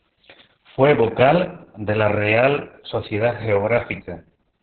Fue vocal de la Real Sociedad Geográfica.